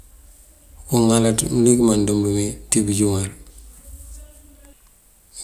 Oko ŋalaţ mëlik mandëmb mí ţí bëjúŋar.